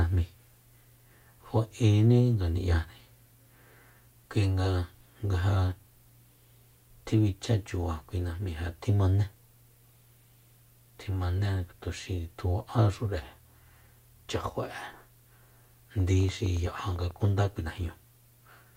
najmíi fa'eni ngani'yajni kuinga nga ja tjibichachuba kui najmi tjimané tjimané tuxi tjuba'áxure chajo'e ndi xi ya'a nga kunda kui najñúu